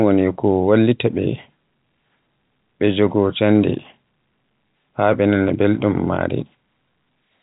woni ko wallita ɓe ɓe jiho jannde haa ɓe nana belɗum maare.